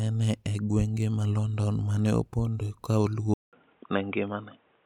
enene e gwenge ma London mane oponde ka oluor ne ngimane.